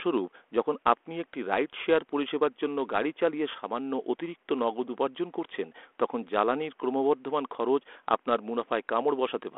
যখন আপনি একটি রাইড শেয়ার পরিষেবার জন্য গাড়ি চালিয়ে সামান্য অতিরিক্ত নগদ উপার্জন করছেন, তখন জ্বালানির ক্রমবর্ধমান খরচ আপনার মুনাফায় কামড় বসাতে